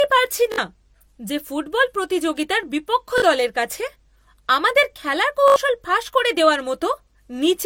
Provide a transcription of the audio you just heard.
পারছি না যে ফুটবল প্রতিযোগিতার বিপক্ষ দলের কাছে আমাদের খেলার কৌশল ফাঁস করে দেওয়ার মতো নীচেও